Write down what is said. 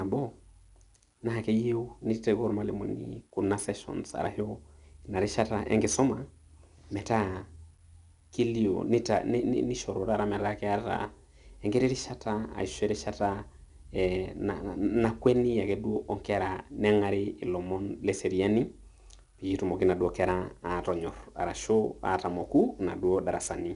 nabo naa kenyeu naterua mwalimuni kuna sessions arashu nareshata enkisoma metaa kilio. Neshoru tata metaa kataa enkiti reshataa ashoo reshata ee nakwaanii ake o enkera neng'ari lomoon le seriani, pee tumooki naado enkera atonyor arashu atomoku nado barasani.